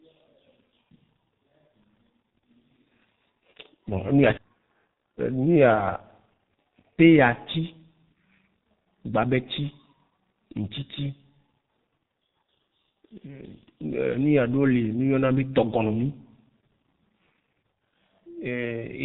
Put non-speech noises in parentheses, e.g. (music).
Bon nua- enu ya peya tsi, gbabɛ tsi, ŋtsi tsi, (hesitation) nu ya ɖo le mí yɔna be tɔgɔnɔ mí, (hesitation) etsã